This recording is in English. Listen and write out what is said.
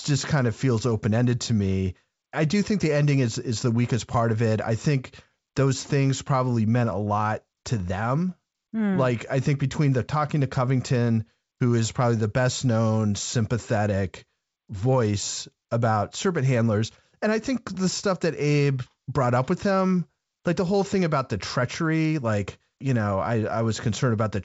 just kind of feels open ended to me. I do think the ending is is the weakest part of it. I think those things probably meant a lot to them. Mm. Like I think between the talking to Covington, who is probably the best known sympathetic voice about serpent handlers, and I think the stuff that Abe brought up with them, like the whole thing about the treachery, like you know, I, I was concerned about the